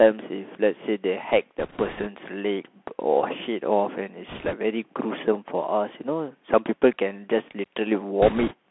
if let's say they hack the person's leg or head off and it's like very gruesome for us you know some people can literally vomit